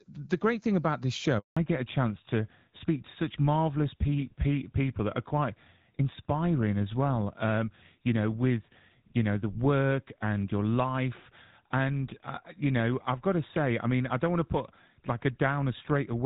the great thing about this show. I get a chance to speak to such marvelous pe- pe- people that are quite inspiring as well. Um, you know, with you know the work and your life and uh, you know i've got to say i mean i don't want to put like a downer straight